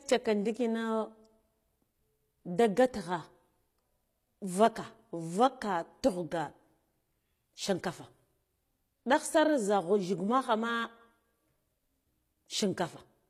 check ndikino da gatakha vaka vaka tugh ya shinkafa ɗakhaar zha vhujhugma khama shinkafa